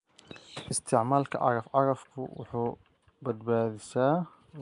Isticmaalka cagaf-cagaftu waxay badbaadisaa